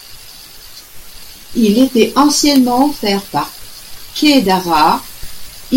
Il était anciennement offert par Kaydara